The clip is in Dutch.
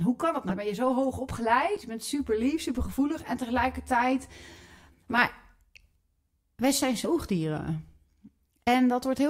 hoe kan dat nou? Dan ben je zo hoog opgeleid. Je bent super lief, super gevoelig. En tegelijkertijd. Maar wij zijn zoogdieren. En dat wordt heel